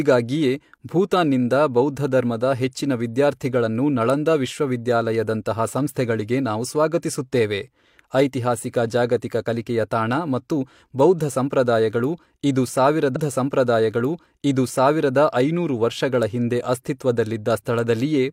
ಹೀಗಾಗಿಯೇ ಭೂತಾನ್ನಿಂದ ಬೌದ್ಧಧರ್ಮದ ಹೆಚ್ಚಿನ ವಿದ್ಯಾರ್ಥಿಗಳನ್ನು ನಳಂದ ವಿಶ್ವವಿದ್ಯಾಲಯದಂತಹ ಸಂಸ್ಥೆಗಳಿಗೆ ನಾವು ಸ್ವಾಗತಿಸುತ್ತೇವೆ, ಐತಿಹಾಸಿಕ ಜಾಗತಿಕ ಕಲಿಕೆಯ ತಾಣ ಮತ್ತು ಬೌದ್ಧ ಸಂಪ್ರದಾಯಗಳು, ಇದು ಸಾವಿರದ ಐನೂರು ವರ್ಷಗಳ ಹಿಂದೆ ಅಸ್ತಿತ್ವದಲ್ಲಿದ್ದ ಸ್ಥಳದಲ್ಲಿಯೇ